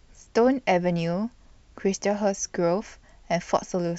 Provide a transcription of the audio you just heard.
Stone Avenue Chiselhurst Grove and Fort Siloso